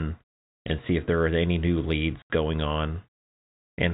and see if there were any new leads going on. And